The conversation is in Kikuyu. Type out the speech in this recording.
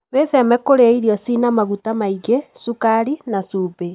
Wĩtheme kũrĩa irio cĩĩna maguta maingĩ, cukari na cumbĩ